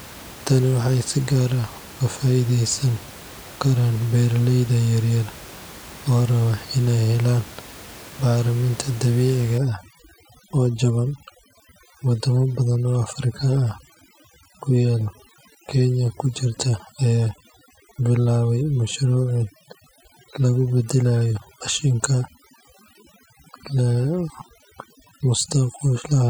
Tani waxay si gaar ah uga faa’iideysan karaan beeraleyda yaryar oo raba iney helaan bacriminta dabiiciga ah oo jaban. Wadamo badan oo Afrika ku yaal, Kenya ku jirto, ayaa bilaabay mashaariic lagu beddelayo qashinka musqulaha